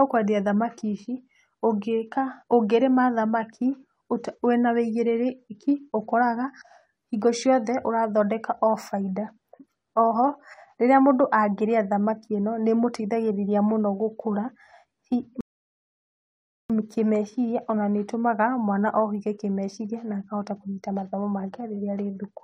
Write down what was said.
ũkwendia thamaki ici ũngĩrĩma thamaki wĩna wĩigĩrĩrĩki ũkoraga hĩndĩ ciothe ũrathondeka o baida. Oho rĩrĩa mũndũ angĩrĩa thamaki ĩno nĩmũteithagĩrĩria mũno gũkũra kĩmeciria ona nĩtũmaga mwana ohĩge kĩmeciria na akahota kũnyita mathomo make rĩrĩa arĩ thukuru.